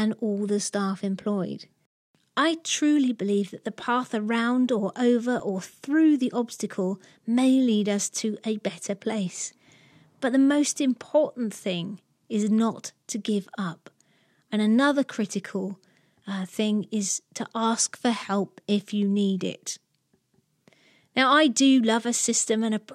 and all the staff employed. I truly believe that the path around or over or through the obstacle may lead us to a better place. But the most important thing is not to give up. And another critical uh, thing is to ask for help if you need it. Now, I do love a system and a